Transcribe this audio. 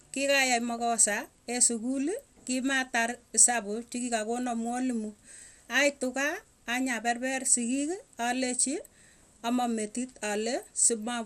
kikayai makosa eng sukul kimatar hesabuk chekikakona mwalimu. Aitu kaa nyaberber sikik alechi amametit, ale simawe